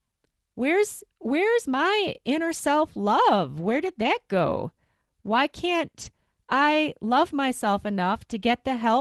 Where's where's my inner self-love? Where did that go? Why can't I love myself enough to get the help